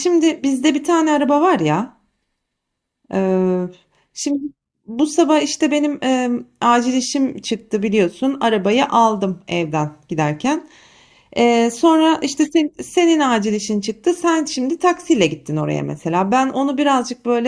şimdi bizde bir tane araba var ya. Ee, şimdi bu sabah işte benim e, acil işim çıktı biliyorsun. Arabayı aldım evden giderken. Ee, sonra işte sen- senin acil işin çıktı. Sen şimdi taksiyle gittin oraya mesela. Ben onu birazcık böyle